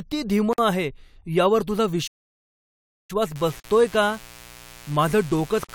किती धीमं आहे यावर तुझा विश्वास बसतोय का? माझं डोकंच खराब होतंय